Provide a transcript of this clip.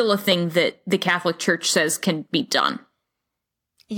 a thing that the Catholic Church says can be done.